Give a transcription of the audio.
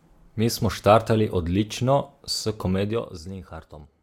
Mi smo štartali odlično s komedijo z Linhartom.